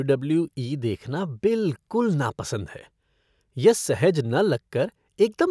W E देखना बिल्कुल नापसंद है। यह सहज न लग कर एकदम